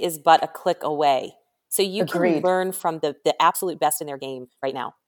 is but a click away. So you Agreed. can learn from the the absolute best in their game right now.